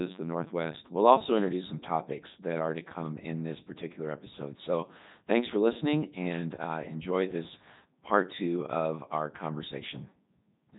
the Northwest. We'll also introduce some topics that are to come in this particular episode. So thanks for listening and uh, enjoy this part two of our conversation.